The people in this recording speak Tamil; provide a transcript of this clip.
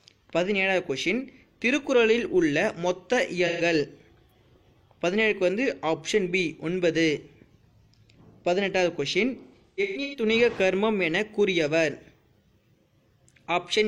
பதினேழாவது கொஷின் திருக்குறளில் உள்ள மொத்த இயல்கள் பதினேழுக்கு வந்து ஆப்ஷன் பி ஒன்பது பதினெட்டாவது கொஷின் எண்ணிய துணிக கர்மம் என கூறியவர் ஆப்ஷன்